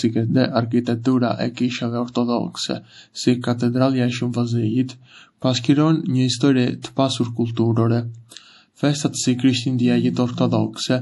dhe arkitektura e kishave ortodokse, si Katedralja e Shën Vasilit, pasqyrojnë një histori të pasur kulturore. Festat si Krishtlindjet ortodokse